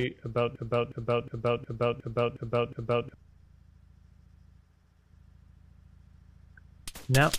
about No.